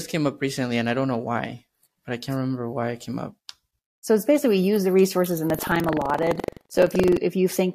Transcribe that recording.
came up recently and I don't know why, but I can't remember why it came up. So it's basically we use the resources and the time allotted. So if you if you think